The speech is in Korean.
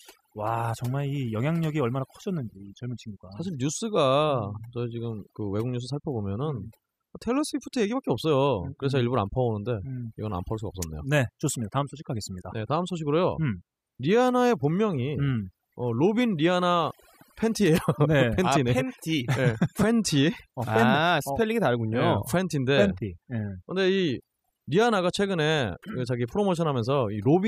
와 정말 이 영향력이 얼마나 커졌는지 젊은 친구가 사실 뉴스가 음. 저희 지금 그 외국 뉴스 살펴보면은 음. 텔러 스위프트 얘기밖에 없어요. 음, 음, 그래서 일부러 안 퍼오는데 음. 이건 안 퍼올 수가 없었네요. 네, 좋습니다. 다음 소식 가겠습니다. 네, 다음 소식으로요. 음. 리아나의 본명이 어, 로빈 리아나 팬티예요. 네. 팬티네. 아, 팬티. 네. 팬티. 어, 아, 스펠링이 다르군요. 네, 팬티인데. 팬티. 네. 근데 이 리아나가 최근에 그 자기 프로모션하면서 이